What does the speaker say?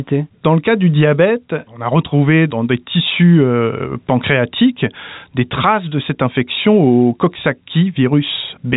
Dans le cas du diabète, on a retrouvé dans des tissus euh, pancréatiques des traces de cette infection au Coxsackie virus B.